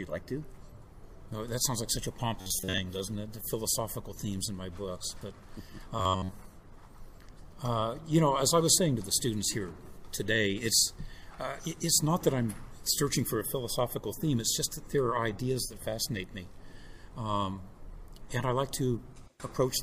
you'd like to? No, that sounds like such a pompous thing, doesn't it? The philosophical themes in my books. But, um, uh, you know, as I was saying to the students here today, it's, uh, it's not that I'm searching for a philosophical theme, it's just that there are ideas that fascinate me. Um, and I like to approach